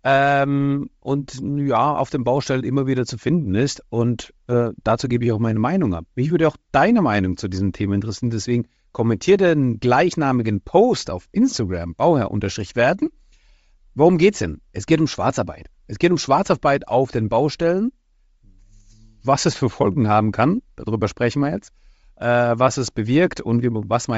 ähm, und ja, auf den Baustellen immer wieder zu finden ist. Und äh, dazu gebe ich auch meine Meinung ab. Mich würde auch deine Meinung zu diesem Thema interessieren. Deswegen kommentiere den gleichnamigen Post auf Instagram, Bauherr-Werden. Worum geht's denn? Es geht um Schwarzarbeit. Es geht um Schwarzarbeit auf den Baustellen, was es für Folgen haben kann, darüber sprechen wir jetzt, äh, was es bewirkt und wie, was meine